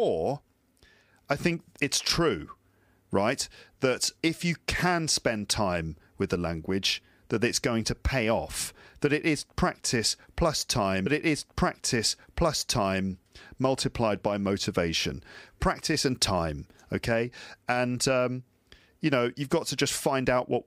core, I think it's true, right? That if you can spend time with the language, that it's going to pay off, that it is practice plus time multiplied by motivation. Practice and time, okay? And, um, you know, you've got to just find out what